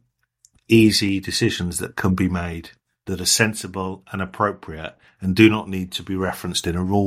easy decisions that can be made that are sensible and appropriate and do not need to be referenced in a rule